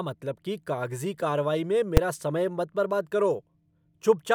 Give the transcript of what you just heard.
मतलब की कागज़ी कार्रवाई में मेरा समय मत बर्बाद करो। चुपचाप